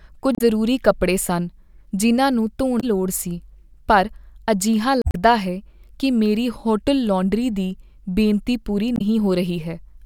ਕੁੱਝ ਜ਼ਰੂਰੀ ਕੱਪੜੇ ਸਨ ਜਿਨ੍ਹਾਂ ਨੂੰ ਧੋਣ ਲੋੜ ਸੀ, ਪਰ ਅਜਿਹਾ ਲੱਗਦਾ ਹੈ ਕੀ ਮੇਰੀ ਹੋਟਲ ਲਾਂਡਰੀ ਦੀ ਬੇਨਤੀ ਪੂਰੀ ਨਹੀਂ ਹੋ ਰਹੀ ਹੈ,